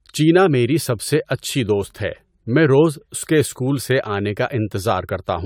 چینا میری سب سے اچھی دوست ہے۔ میں روز اس کے اسکول سے آنے کا انتظار کرتا